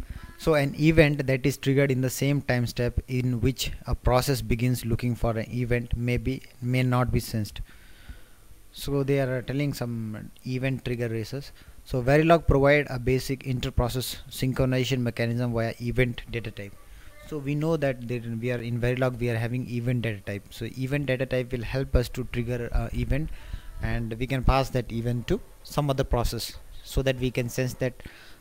so an event that is triggered in the same time step in which a process begins looking for an event may be may not be sensed so they are telling some event trigger races so Verilog provide a basic inter-process synchronization mechanism via event data type so we know that we are in Verilog we are having event data type so event data type will help us to trigger uh, event and we can pass that event to some other process so that we can sense that